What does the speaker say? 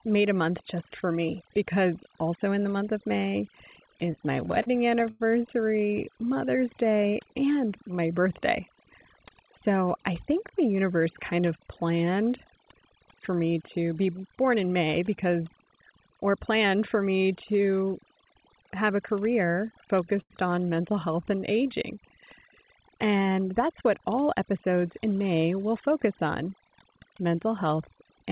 made a month just for me because also in the month of May is my wedding anniversary, Mother's Day, and my birthday. So I think the universe kind of planned for me to be born in May because, or planned for me to have a career focused on mental health and aging. And that's what all episodes in May will focus on mental health